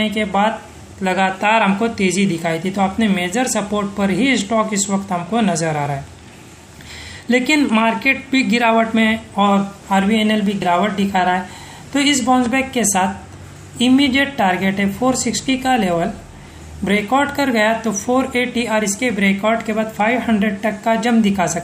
के बाद लगातार हमको तेज़ी दिखाई थी तो अपने मेजर सपोर्ट पर ही स्टॉक इस वक्त हमको नज़र आ रहा है लेकिन मार्केट भी गिरावट में और आर भी गिरावट दिखा रहा है तो इस बाउंस बैक के साथ इमीडिएट टारगेट है 460 का लेवल ब्रेकआउट कर गया तो 480 और इसके ब्रेकआउट के बाद 500 तक का जम दिखा सकता